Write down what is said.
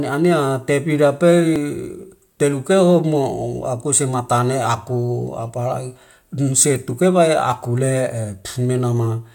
aneanea tepi dapei telukeo mo'o akuse matane aku apalai dunsetu kebi akule'e menama